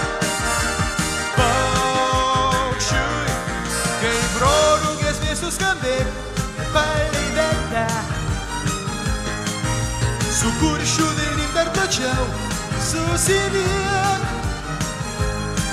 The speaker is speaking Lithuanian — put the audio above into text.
suskambėk, palei veidą su kuršiu vilnim dar plačiau susiviek.